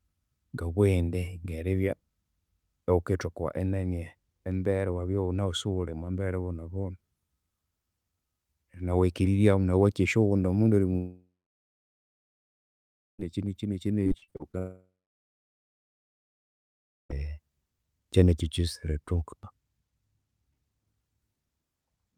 ngabughe indi ngeribya ighukithoka enani, embera iwabya ighune ahu isighuli omwambera eyeribonabona. Neru iwayikiriryamu naghu iwayakyeghesya ighundi mundu erimusomesya ekyinekyinekyi, ghukendithoka Kyanekyu kyisa, erithoka.